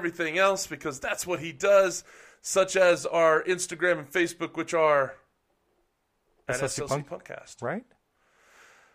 everything else because that's what he does, such as our Instagram and Facebook, which are at SLC, SLC Punk, Punkcast. Right?